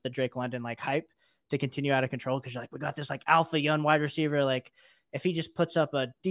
the Drake London like hype to continue out of control because you're like, we got this like alpha young wide receiver. Like if he just puts up a